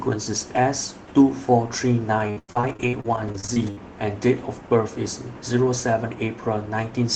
sequence IS S two four three nine five eight one Z and Date of birth IS Zero seven April nineteen